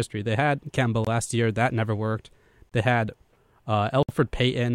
history. They had Kemba last year, that never worked. They had uh, Elfrid Payton,